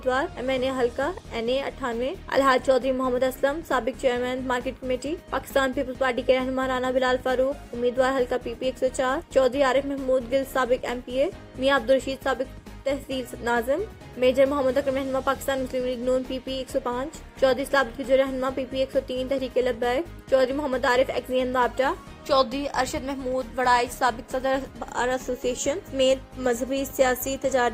उम्मीदवार M N A हल्का N A अठानवे अलहाज चौधरी मोहम्मद असलम सबक chairman market committee Pakistan Peoples Party के रहनुमा राना बिलाल फारूक उम्मीदवार हल्का पी पी एक सौ चार चौधरी आरिफ महमूद गिल सबक M P A Mian Abdulrashid सबक तहसील नाजिम मेजर मोहम्मद अकरम रहनमा पाकिस्तान मुस्लिम लीग नून पी पी एक सौ पाँच चौधरी साबित रहनमा पी पी एक सौ तीन तहरीक लब्बैक चौधरी मोहम्मद आरिफ एक्सियन वापटा चौधरी अरशद महमूद बड़ाई सबक सदर बार एसोसिएशन समेत मजहबी सियासी तजारती